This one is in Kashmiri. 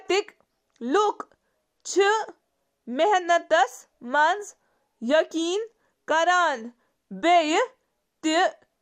تٲریخ: فن، مارشل آرٹس، روایتی دوا، چائے ہنٛز تقریب، گو ,ویکی: چینی ثقافتُک اکھ بہترین جوہر۔